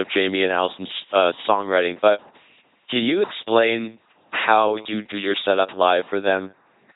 of Jamie and Alison's uh, songwriting, but can you explain how you do your setup live for them?